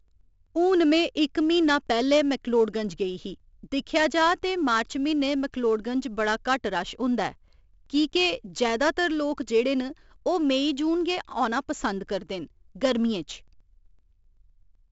हून में इक म्हीना पैह्‌ले मैकलोटगंज गेई ही दिक्खेआ जा ते मार्च म्हीने मैकलोटगंज बड़ा घट्ट रश होंदा ऐ की के जैदातर लोक जेह्ड़े न ओह् मई जून गै आना पसंद करदे न गर्मियें च।